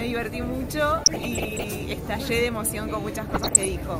divertí mucho y estallé de emoción con muchas cosas que dijo.